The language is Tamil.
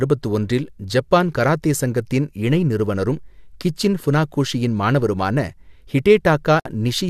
அறுபத்து ஒன்றில் ஜப்பான் கராத்தே சங்கத்தின் இணை நிறுவனரும், கிச்சின் ஃபுனாகோஷியின் மாணவருமான ஹிடேடாக்கா